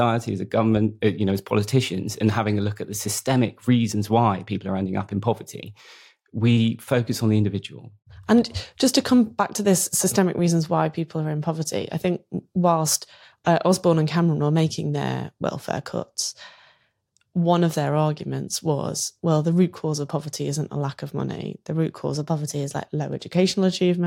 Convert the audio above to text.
as a government, uh, you know, as politicians, and having a look at the systemic reasons why people are ending up in poverty, we focus on the individual. And just to come back to this systemic reasons why people are in poverty, I think whilst uh, Osborne and Cameron were making their welfare cuts, one of their arguments was well, the root cause of poverty isn't a lack of money. The root cause of poverty is like low educational achievement,